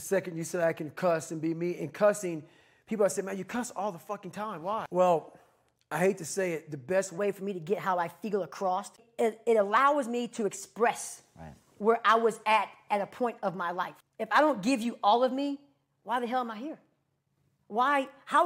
second you said I can cuss and be me and cussing, people I said, man, you cuss all the fucking time. Why? Well, I hate to say it, the best way for me to get how I feel across, it, it allows me to express right. where I was at at a point of my life. If I don't give you all of me, why the hell am I here? Why, how